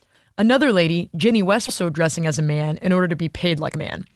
Another lady, Jenny Westbrook, also dressing as a man in order to be paid like a man.